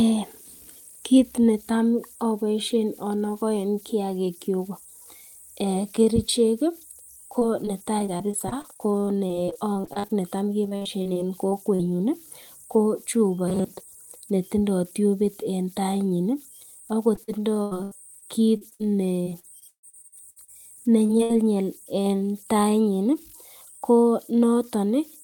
Eeh kit netam iboishen inoken kiyagik kyuk eeh kerichek kii ko netai kabisa eeh ak netam keboishen en kokwenyuny nii ko chuboit netindo tyupit en tainyin ak kotindo kit ne nenyenyel en tainyin nii ko noton nii